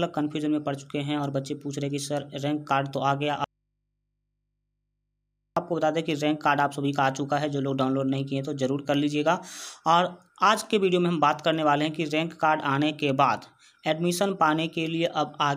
अलग कन्फ्यूजन में पड़ चुके हैं और बच्चे पूछ रहे कि सर रैंक कार्ड तो आ गया आपको बता दें कि रैंक कार्ड आप सभी का आ चुका है जो लोग डाउनलोड नहीं किए तो ज़रूर कर लीजिएगा और आज के वीडियो में हम बात करने वाले हैं कि रैंक कार्ड आने के बाद एडमिशन पाने के लिए अब आगे